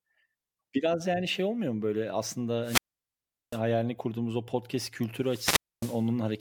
Biraz yani şey olmuyor mu böyle aslında hayalini kurduğumuz o podcast kültürü onun